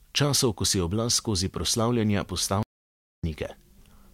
Časov, ko si je oblast skozi proslavljanja postavljala spomenike.